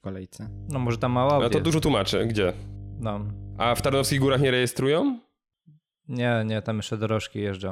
kolejce. No może tam mała No to dużo tłumaczy, gdzie? No, a w Tarnowskich Górach nie rejestrują? Nie, nie, tam jeszcze dorożki jeżdżą.